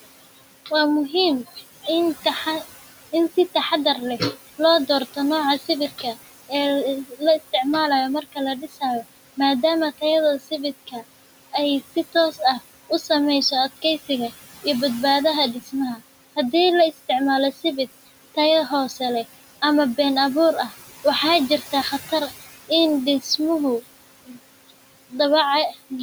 Waa muhiim in si taxaddar leh loo doorto nooca sibidhka ee la isticmaalayo marka la dhisayo, maadaama tayada sibidhka ay si toos ah u saameyso adkeysiga iyo badbaadada dhismaha. Haddii la isticmaalo sibidh tayo hoose leh ama been-abuur ah, waxaa jirta khatar ah in dhismuhu